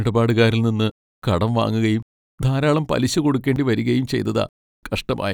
പണമിടപാടുകാരനിൽ നിന്ന് കടം വാങ്ങുകയും ധാരാളം പലിശ കൊടുക്കേണ്ടി വരികയും ചെയ്തതാ കഷ്ടമായെ.